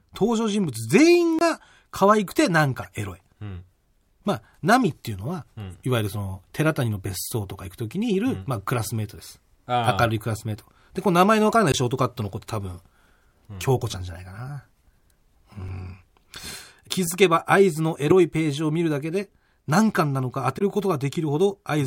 登場人物全員が可愛くてなんかエロい、うん、まあ奈美っていうのは、いわゆるその寺谷の別荘とか行く時にいる、まあ、クラスメートです明るいクラスメートでこの名前のわからないショートカットの子って多分、京子ちゃんじゃないかなうん気づけば合図のエロいページを見るだけで何巻なのか当てることができるほど合